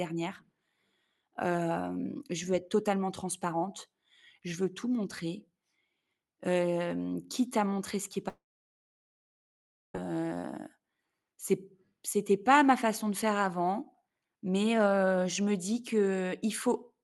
dernière. Euh, je veux être totalement transparente. Je veux tout montrer. Euh, quitte à montrer ce qui est pas Euh, C'était pas ma façon de faire avant, mais je me dis que il faut